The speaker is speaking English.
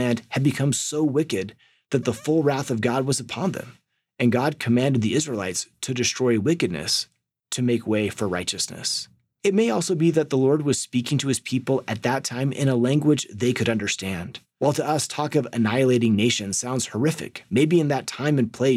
land had become so wicked that the full wrath of God was upon them, and God commanded the Israelites to destroy wickedness to make way for righteousness. It may also be that the Lord was speaking to his people at that time in a language they could understand. While to us, talk of annihilating nations sounds horrific, maybe in that time and place